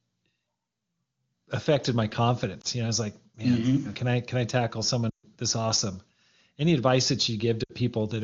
affected my confidence. You know, I was like, man, mm-hmm. can I, can I tackle someone this awesome? Any advice that you give to people that